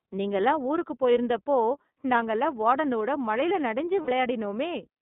நீங்கல்லாம் ஊருக்கு போயிருந்தப்போ, நாங்கல்லாம் வார்டனோட மழைல நனைஞ்சு விளையாடினோமே...